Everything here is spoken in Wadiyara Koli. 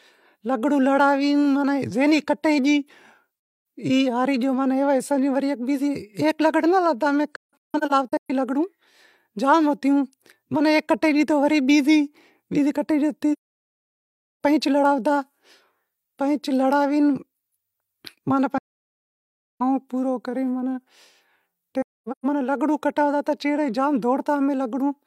لگڑ لڑائے زے ری بھی کٹے گئی ای ہارے گیو ایوے حساب سیں ماناں بیزی ایک لگڑ ناں لاتا زام ہوتیں، ہیک کٹے لاتو تو بیزی، پینچ لڑاوتا پینچ لڑاوے ماناں پانجو شونق پورہ کرے ماناں ٹیم ٹیبل، لگڑ کٹاوتا تو چیڑے جام دوڑاوتا۔